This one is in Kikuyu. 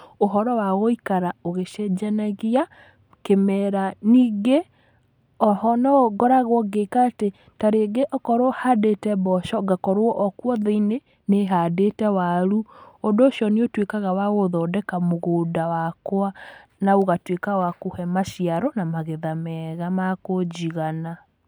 ũhoro wa gũikara ũgĩcenjanagia kĩmera. Ningĩ oho no ngoragwo ngĩka atĩ tarĩngĩ no korwo handĩte mboco ngakorwo okuo thĩini nĩ handĩte waru ũndũ ũcio nĩ ũtuĩkaga wa gũthondeka mũgũnda wakwa na ũgatuika wa kũhe maciaro na magetha mega makũnjigana.